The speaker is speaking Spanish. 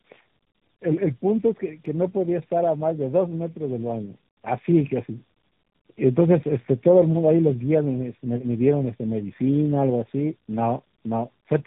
el, el punto es que, que no podía estar a más de dos metros del baño, así que así. Entonces, este, todo el mundo, ahí los guías me, me- me dieron este, medicina, algo así. No, no, fue